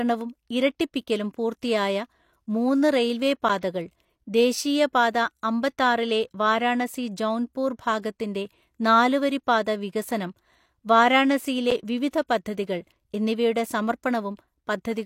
ഇരട്ടിപ്പിക്കലും പൂർത്തിയായ മൂന്ന് റെയിൽവേ പാതകൾ, ദേശീയ പാത അമ്പത്താറിലെ വാരാണസി ജൗൻപൂർ ഭാഗത്തിന്റെ നാലുവരിപ്പാത വികസനം, വാരാണസിയിലെ വിവിധ പദ്ധതികൾ എന്നിവയുടെ സമർപ്പണവും പദ്ധതികളിൽ